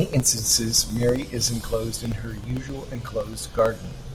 instances Mary is enclosed in her usual enclosed garden.